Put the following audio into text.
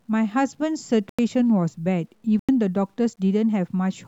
my husband situation was bad even the doctors didn't have much